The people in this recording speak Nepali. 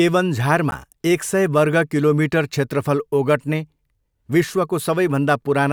केवन्झारमा एक सय वर्ग किलोमिटर क्षेत्रफल ओगट्ने विश्वको सबैभन्दा पुराना